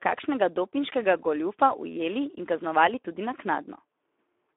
kakšnega dopinškega goljufa ujeli in kaznovali tudi naknadno.